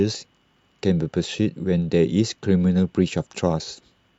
can be pursued when there is criminal breach of trust